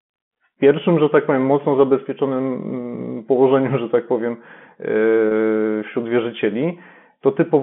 w pierwszym, że tak powiem, mocno zabezpieczonym mm, położeniu, że tak powiem, yy, wśród wierzycieli, to typowo